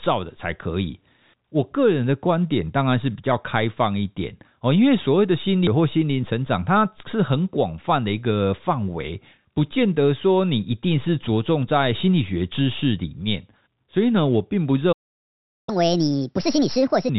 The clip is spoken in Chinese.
照的才可以？”我个人的观点当然是比较开放一点哦，因为所谓的心理或心灵成长，它是很广泛的一个范围，不见得说你一定是着重在心理学知识里面。所以呢，我并不认为你不是心理师，或者是你